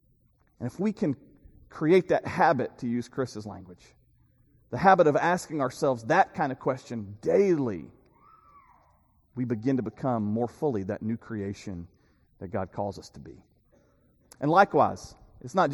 And if we can create that habit, to use Chris's language, the habit of asking ourselves that kind of question daily, we begin to become more fully that new creation that God calls us to be. And likewise, it's not